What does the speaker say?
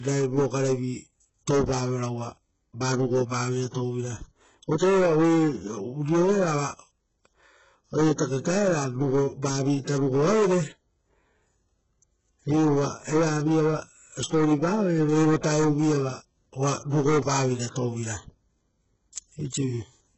igei garerovi toupaio uva va rugopaveira rouvira, vosa oiraita kekeavere ra vavita rugoavere. Iu uva oa rugopaveira touvira.